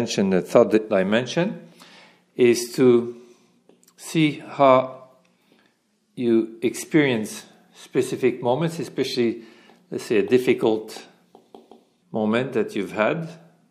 the thought dimension, is to see how you experience specific moments, especially, let's say, a difficult moment that you've had